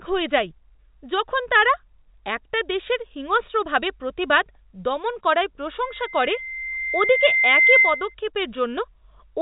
হয়ে যাই যখন তারা একটা দেশের হিংস্রভাবে প্রতিবাদ দমন করায় প্রশংসা করে ওদিকে একই পদক্ষেপের জন্য